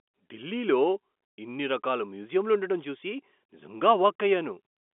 ఢిల్లీలో ఇన్ని రకాల మ్యూజియంలు ఉండటం చూసి నిజంగా అవాక్కయ్యాను.